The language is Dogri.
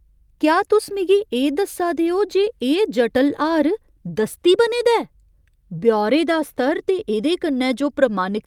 क्या तुस मिगी एह् दस्सा दे ओ जे एह् जटल हार दस्ती बने दा ऐ? ब्यौरे दा स्तर ते एह्दे कन्नै जो प्रामाणिकता